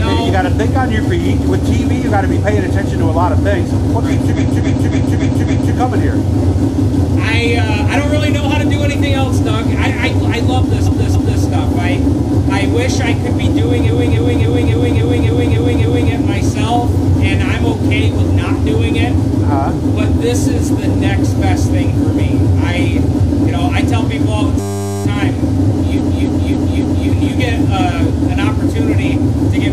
No. You got to think on your feet. With TV, you got to be paying attention to a lot of things. What keeps you coming here? I wish I could be doing it myself, and I'm okay with not doing it. Uh-huh. But this is the next best thing for me. I, you know, I tell people all the time, you you get uh, an opportunity to get